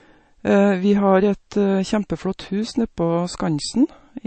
Vi har et kjempeflott hus nedpå Skansen